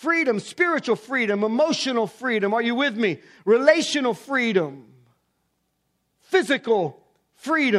freedom, spiritual freedom, emotional freedom. Are you with me? Relational freedom, physical freedom.